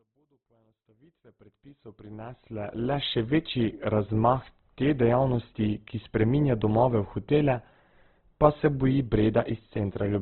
Da bodo poenostavitve predpisov prinesle le še večji razmah te dejavnosti, ki spreminja domove v hotele, pa se boji Breda iz centra